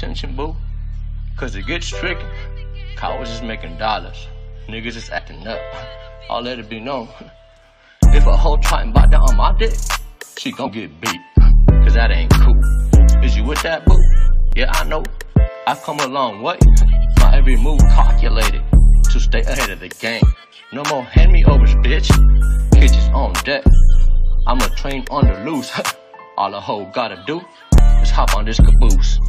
attention, boo, cause it gets tricky. Cowards is making dollars, niggas is acting up. I'll let it be known. If a hoe try and bite down on my dick, she gon' get beat, cause that ain't cool. Is you with that, boo? Yeah, I know. I've come a long way. My every move calculated stay ahead of the game. No more hand me overs, bitch. Kitchen's on deck. I'm a train on the loose. All a hoe gotta do is hop on this caboose.